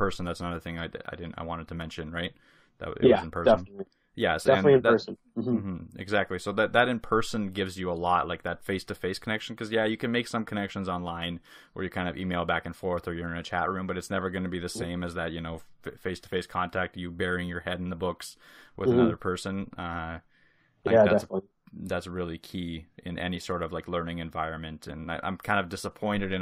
person. That's another thing I, I didn't I wanted to mention right. That it yeah, was in person. Definitely. Yes, definitely in that, person. Mm-hmm. Mm-hmm, exactly. So that that in person gives you a lot, like that face to face connection. Because yeah, you can make some connections online where you kind of email back and forth, or you're in a chat room, but it's never going to be the same as that, you know, face to face contact. You burying your head in the books with mm-hmm. another person. Uh, like yeah, that's, definitely. That's really key in any sort of like learning environment, and I, I'm kind of disappointed in